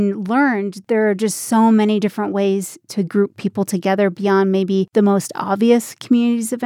and learned, there are just so many different ways to group people together beyond maybe the most obvious communities of